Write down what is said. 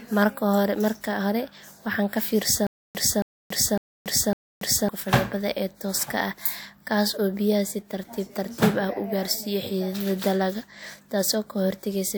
marka hore waxaan ka fiirsan faleebada ee tooska ah kaas oo biyaha si tartiib tartiib ah u gaarsiiya xididdada dalagga taasoo ka hortagaysa